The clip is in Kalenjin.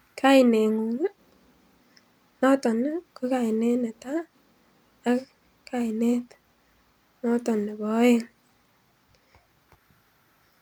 noton ko kainet netai ak kainet notoon nebo oeng,